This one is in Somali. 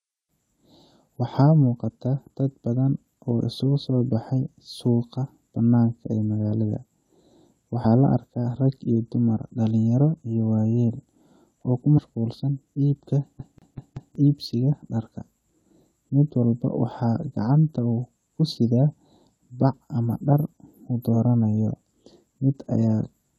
Waxaa muuqata dad badan oo isugu soo baxay suuqa banaaka ee magaalada. Waxaa la arkaa rag iyo dumar, dhalinyaro iyo waayeel, oo ku mashquulsan iibka iibsiga dharka. Mid walba waxa uu gacanta ku sidaa bac ama dhar uu dooranayo. Mid ayaa